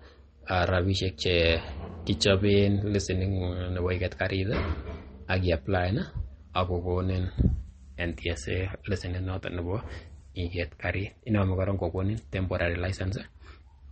rabishek che kichopen lesening'ung anan nebo iget karit ak iapplaen ak kogonin NTSA lesenit noton nebo iget karit. INome koorong kogonin temporary license